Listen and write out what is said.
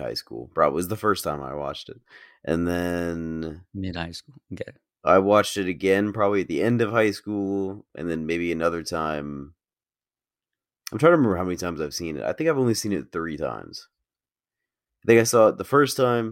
high school. Probably was the first time I watched it, and then mid high school. Okay, I watched it again probably at the end of high school, and then maybe another time I'm trying to remember how many times I've seen it. I think I've only seen it three times. I think I saw it the first time.